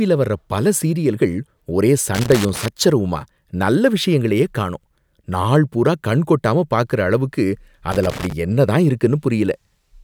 வர்ற பல சீரியல்கள் ஒரே சண்டையும் சர்ச்சரவுமா நல்ல விஷயங்களையே காணோம்! நாள் பூரா கண்கொட்டாம பாக்குற அளவுக்கு அதுல அப்படி என்னதான் இருக்குன்னு புரியல.